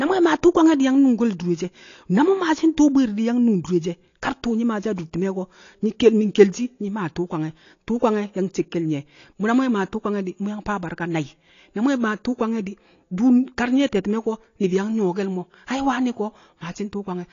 Na mu̱ we̱ maa tu̱u̱ kwange̱ di̱ yang nu̱ng dure she̱, na mu̱ maashi̱ ntu̱u̱ bwi̱i̱r di̱ yang nu̱ngkẹl dure she̱. Kar tu̱u̱ nyi̱ maashi̱ adur ti̱mẹ ko̱ nyi̱ kel mi̱ nkelshi, nyi̱ maa tu̱u̱ kwange̱, tu̱u̱ kwange̱ yuang cekkel nye̱. Bu̱ mu̱ we̱ maa tu̱u̱ kwange̱ di̱ mu̱ yang faa barka nai̱. Na mu̱ mangke̱ maa tu̱u̱ kwange̱ di̱, dun kar nyẹ te̱ti̱me̱ ko̱ ni̱bi̱ yang nyu̱wo̱ke̱l mo̱, ai wane̱ ko̱ maashi̱ ntu̱u̱ kwange̱,